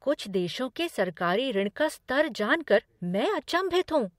कुछ देशों के सरकारी ऋण का स्तर जान कर मैं अचंभित हूँ।